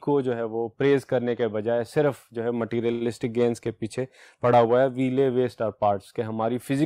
کو جو ہے وہ پریز کرنے کے بجائے صرف جو ہے مٹیریلسٹک گینس کے پیچھے پڑا ہوا ہے وی لے ویسٹ آر پارٹس کہ ہماری فزیکل